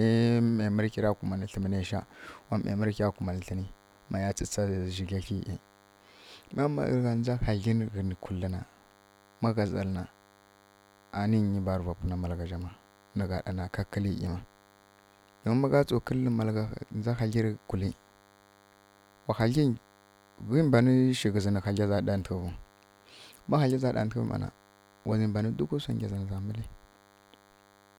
ˈme mǝrhyi ra kumanǝ tlemǝ nesha wa ˈme mǝrhya kumanǝ tlǝmǝ nesha ˈmeyantsatsa zjigla hyi ma mǝlagha ndza hagli kǝnǝ kwulǝna ma gha zali na ani nyi ba rǝ vapwuna malaghazja ma nǝgha ɗana ƙa kǝli ma don magha tsu kǝllǝ malgha ndza haglǝri kwuli ghie mbanǝ shi ghezi nǝ haglaza ɗatǝghevu ma haglaza ɗatǝgheve mana wi mban mǝlǝ wsa ngya